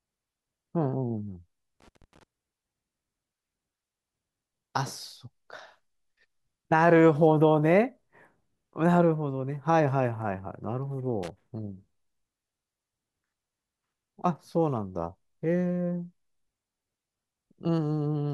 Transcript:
うんうんうん。あ、そっか。なるほどね。なるほどね。はいはいはいはい。なるほど。うん。あ、そうなんだ。へえ。うんうん